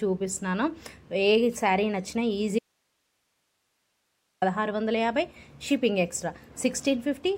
చూపిస్తున్నాను ఏ శారీ నచ్చినా ఈజీగా పదహారు వందల యాభై షిప్పింగ్ ఎక్స్ట్రా సిక్స్టీన్ ఫిఫ్టీ